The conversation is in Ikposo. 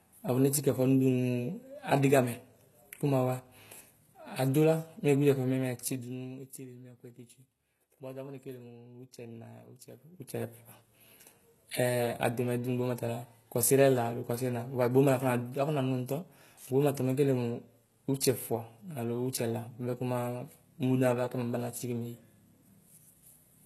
wuafonetsikɔɛfuɛdi mu adigamɛ kumawa adula me ʋluɛfuɛ mɛmɛ matsidu netili mɛ akuetitsue ɛ bua ɔtafonekelé mutsiɛna utsiɛtʋ utsiɛna.ɛɛ adɛmɛ dunu gboma tala kɔsida ɛla alo kɔsida ɛna. bua gboma tafɔnanuŋtɔ gboma ta mekele mu mutsiɛ fua alo utsiɛla buapɛ kɔmaa komemuava kɛmabanatsi muemue